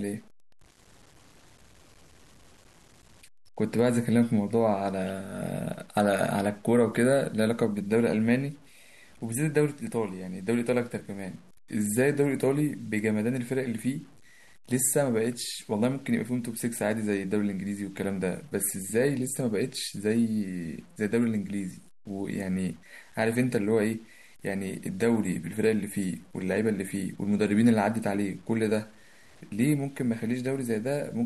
ايه؟ كنت بقى عايز اكلمك في موضوع على على على الكوره وكده لها علاقه بالدوري الالماني وبالذات الدوري الايطالي يعني الدوري الايطالي اكتر كمان ازاي الدوري الايطالي بجمدان الفرق اللي فيه لسه ما بقتش والله ممكن يبقى فيهم توب 6 عادي زي الدوري الانجليزي والكلام ده بس ازاي لسه ما بقتش زي زي الدوري الانجليزي ويعني عارف انت اللي هو ايه يعني الدوري بالفرق اللي فيه واللعيبه اللي فيه والمدربين اللي عدت عليه كل ده ليه ممكن ما يخليش دوري زي ده